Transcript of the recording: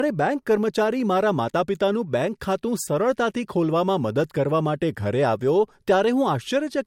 bank કર્મચારી મારા માતાપિતાનું બેંક ખાતું સરળતાથી ખોલવામાં મદદ કરવા માટે ઘરે આવ્યો, ત્યારે હું આશ્ચર્યચકિત